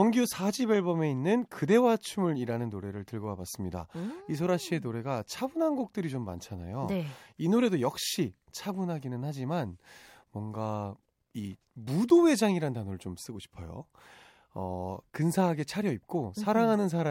정규 4집 앨범에 있는 그대와 춤을 이라 이라는 노래를 들고 와봤습니다. 음~ 이소라 씨의 노래가 차분한 곡들이 좀 많잖아요. 네. 이 노래도 역시 차분하기는 하지만 뭔가 이 무도회장이란 단어를 좀 쓰고 싶어요. 어, 근사하게 차려입고 사랑하는